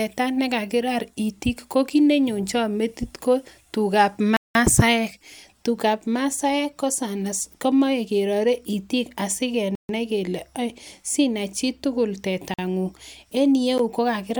teta nekakirar itik kokit nenyonchon metit ko tukab masaek, tukab masaek komoe kerore itik asikenai kele sinai chitugul tetangung en iyeu kokakirar